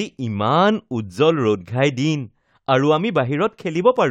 ইমান উজ্জ্বল ৰ’দঘাই দিন আৰু আমি বাহিৰত খেলিব